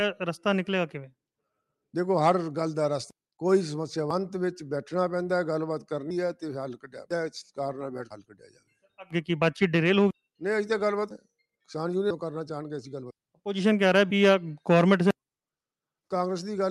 ਰਸਤਾ ਨਿਕਲੇਗਾ ਕਿਵੇਂ ਦੇਖੋ ਹਰ ਗੱਲ ਦਾ ਰਸਤਾ ਕੋਈ ਸਮੱਸਿਆਵੰਤ ਵਿੱਚ ਬੈਠਣਾ ਪੈਂਦਾ ਗੱਲਬਾਤ ਕਰਨੀ ਹੈ ਤੇ ਹੱਲ ਕੱਢਿਆ ਸਰਕਾਰ ਨਾਲ ਬੈਠ ਹੱਲ ਕੱਢਿਆ ਜਾਵੇ ਅੱਗੇ ਕੀ ਬਾਤ ਚ ਡਰੇਲ ਹੋ ਨਹੀਂ ਅਜੇ ਤਾਂ ਗੱਲਬਾਤ ਕਿਸਾਨ ਯੂਨੀਅਨ ਕਰਨਾ ਚਾਹਣਗੇ ਇਸ ਗੱਲਬਾਤ ਅਪੋਜੀਸ਼ਨ ਕਹਿ ਰਿਹਾ ਵੀ ਆ ਗਵਰਨਮੈਂਟ ਕਾਂਗਰਸ ਦੀ ਗੱਲ